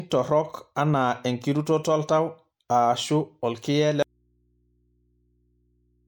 torok anaa enkirutoto oltau aashu olkiye eesa.